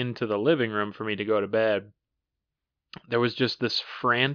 into the living room for me to go to bed, there was just this frantic